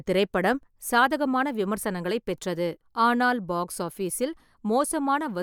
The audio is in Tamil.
திரைப்படம் சாதகமான விமர்சனங்களைப் பெற்றது, ஆனால் பாக்ஸ் ஆபிஸில் மோசமான